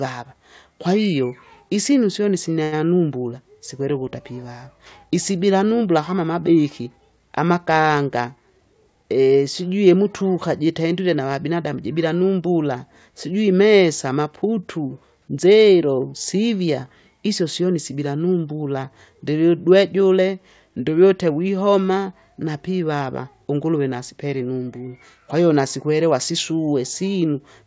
Kwahiyo isinu syoni sinyanumbula, sikwelewa ukuta apivava, isibila numbula kama mabeki makanga sijui imutuka jitendule navabinadamu jibila numbula. Sijui mesa amaputu, mzilo, msivia isyo syoni sibila numbula, ndililu dwejule, ndiviute vihoma, napivava unguruve nasipele numbula. Kwahiyo nasikwelewa sisuwe sinu,